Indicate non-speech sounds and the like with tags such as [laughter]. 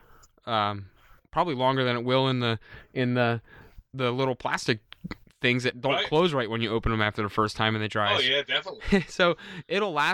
um, probably longer than it will in the in the the little plastic things that don't right. close right when you open them after the first time and they dry. Oh yeah, definitely. [laughs] so it'll last